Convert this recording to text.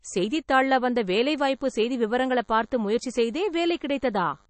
செய்தித்தாள்ள வந்த வேலை வாய்ப்பு செய்தி விவரங்கள பார்த்து முயற்சி செய்தே வேலை கிடைத்ததா...